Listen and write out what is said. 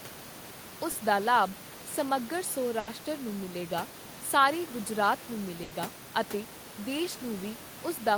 ਉਸ ਦਾ ਲਾਭ ਸਮੱਗਰ ਸੌ-ਰਾਸ਼ਟਰ ਨੂੰ ਮਿਲੇਗਾ, ਸਾਰੇ ਗੁਜਰਾਤ ਨੂੰ ਮਿਲੇਗਾ ਅਤੇ ਦੇਸ਼ ਨੂੰ ਵੀ ਉਸ ਦਾ